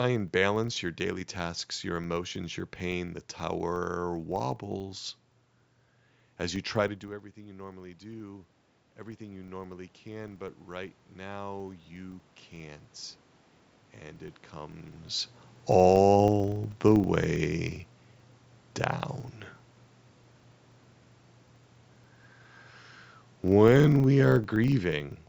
and balance your daily tasks, your emotions, your pain, the tower wobbles. As you try to do everything you normally do, everything you normally can, but right now you can't. And it comes all the way down. When we are grieving,